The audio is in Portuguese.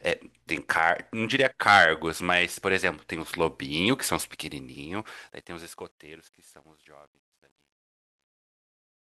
É, tem car... não diria cargos, mas, por exemplo, tem os lobinhos, que são os pequenininhos, daí tem os escoteiros, que são os jovens ali, é, de